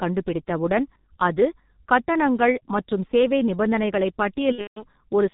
கண்டுபிடித்தவுடன், அது கட்டணங்கள் மற்றும் சேவை நிபந்தனைகளைப் பட்டியலிடும் ஒரு